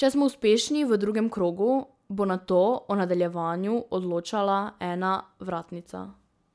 Če smo uspešni v drugem krogu, bo nato o nadaljevanju odločala ena vratnica.